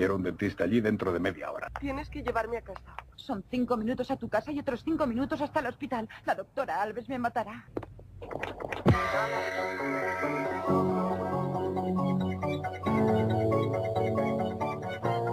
Quiero un dentista allí dentro de media hora. Tienes que llevarme a casa. Son cinco minutos a tu casa y otros cinco minutos hasta el hospital. La doctora Alves me matará.